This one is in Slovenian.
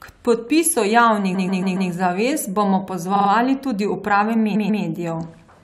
K podpisu javnih zavez bomo pozvali tudi uprave medijev.